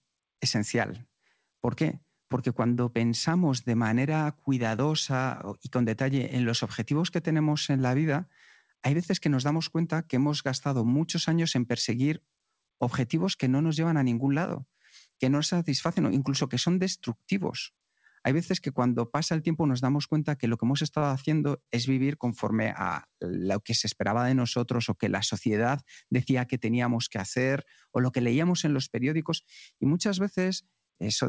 esencial. ¿Por qué? Porque cuando pensamos de manera cuidadosa y con detalle en los objetivos que tenemos en la vida, hay veces que nos damos cuenta que hemos gastado muchos años en perseguir objetivos que no nos llevan a ningún lado, que no satisfacen o incluso que son destructivos hay veces que cuando pasa el tiempo nos damos cuenta que lo que hemos estado haciendo es vivir conforme a lo que se esperaba de nosotros o que la sociedad decía que teníamos que hacer o lo que leíamos en los periódicos. Y muchas veces eso